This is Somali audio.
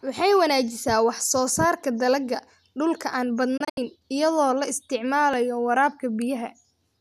Waxay wanaajisaa wax soo saarka dalagga dhulka aan badnayn iyadoo la isticmaalayo waraabka biyaha.